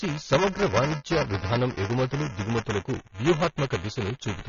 సమగ్ర వాణిజ్య విధానం ఎగుమతులు, దిగుమతులకు వ్యూహాత్మక దిశను చూపుతుంది.